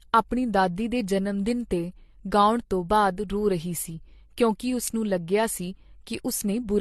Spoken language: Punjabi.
ਆਪਣੀ ਦਾਦੀ ਦੇ ਜਨਮ ਦਿਨ 'ਤੇ ਗਾਉਣ ਤੋਂ ਬਾਅਦ ਰੋ ਰਹੀ ਸੀ ਕਿਉਂਕਿ ਉਸ ਨੂੰ ਲੱਗਿਆ ਸੀ ਕੀ ਉਸ ਨੇ